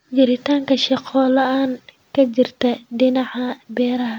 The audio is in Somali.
Jiritaanka shaqo la'aan ka jirta dhinaca beeraha.